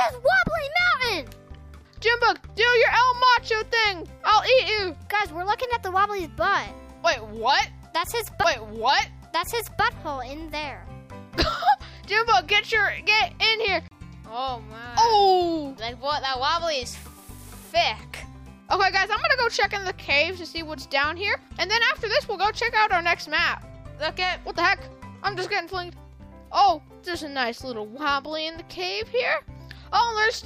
Wobbly Mountain. Jimbo, do your El Macho thing. I'll eat you. Guys, we're looking at the wobbly's butt. Wait, what? That's his butthole in there. Jimbo, get your get in here. Oh my. Oh. Like what? That wobbly is thick. Okay, guys, I'm gonna go check in the caves to see what's down here, and then after this, we'll go check out our next map. Look at what the heck? I'm just getting flinged. Oh, there's a nice little wobbly in the cave here. Oh, there's